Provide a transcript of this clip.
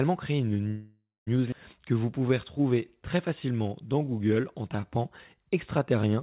créé une newsletter que vous pouvez retrouver très facilement dans Google en tapant extraterrien